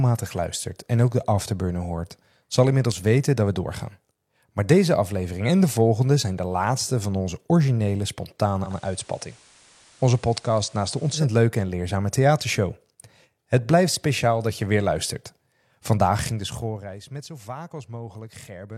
regelmatig luistert en ook de afterburner hoort, zal inmiddels weten dat we doorgaan. Maar deze aflevering en de volgende zijn de laatste van onze originele spontane uitspatting. Onze podcast naast de ontzettend leuke en leerzame theatershow. Het blijft speciaal dat je weer luistert. Vandaag ging de schoolreis met zo vaak als mogelijk Gerben